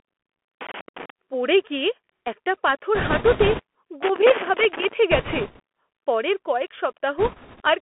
পড়ে গিয়ে একটা পাথর হাঁটুতে গভীরভাবে গেঁথে গেছে। পরের কয়েক সপ্তাহ আর